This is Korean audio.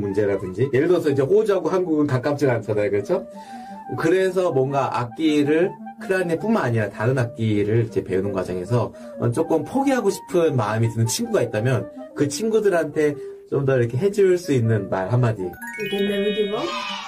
문제라든지 예를 들어서 이제 호주하고 한국은 가깝지 않잖아요, 그렇죠? 그래서 뭔가 악기를 크라리뿐만 아니라 다른 악기를 이제 배우는 과정에서 조금 포기하고 싶은 마음이 드는 친구가 있다면 그 친구들한테 좀 더 이렇게 해줄 수 있는 말 한마디. You can